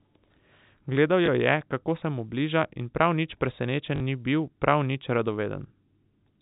Gledal jo je, kako se mu bliža, in prav nič presenečen ni bil, prav nič radoveden.